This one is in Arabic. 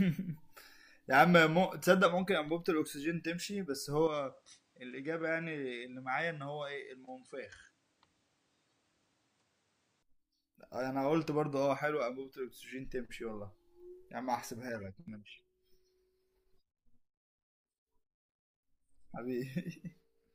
يا عم مو... تصدق ممكن أنبوبة الأكسجين تمشي بس هو الإجابة يعني اللي معايا إن هو إيه المنفاخ أنا قلت برضه أه حلو أنبوبة الأكسجين تمشي والله يا عم هحسبها لك ماشي حبيبي